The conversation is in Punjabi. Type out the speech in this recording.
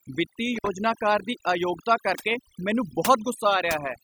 ਵਿੱਤੀ ਯੋਜਨਾਕਾਰ ਦੀ ਅਯੋਗਤਾ ਕਰਕੇ ਮੈਨੂੰ ਬਹੁਤ ਗੁੱਸਾ ਆ ਰਿਹਾ ਹੈ।